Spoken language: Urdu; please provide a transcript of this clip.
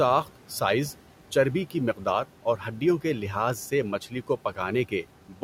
ساخت، سائز، چربی کی مقدار اور ہڈیوں کے لحاظ سے مچھلی کو پکانے کے